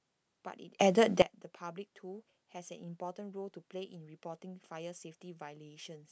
but IT added that the public too has an important role to play in reporting fire safety violations